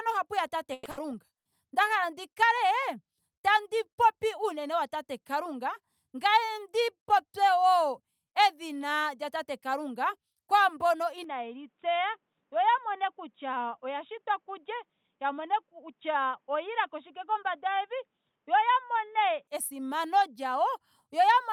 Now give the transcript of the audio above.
nohapu ya tate kalunga. nda hala ndi kale tandi popi uunene wa tate kalunga. ngaye ndi popye wo edhina lya tate kalungaa kwaamboka inaayeli tseya yo ya mone kutya oya shitwa kulye. ya mone kutya oyiilako shike kombanda yevi. yo ya mone esimano lyawo. yo ya